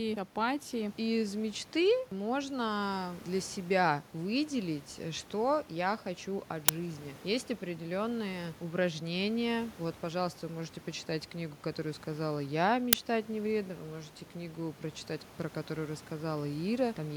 апатии. Из мечты можно для себя выделить, что я хочу от жизни. Есть определенные упражнения. Вот, пожалуйста, вы можете почитать книгу, которую сказала я, «Мечтать не вредно». Вы можете книгу прочитать, про которую рассказала Ира. Там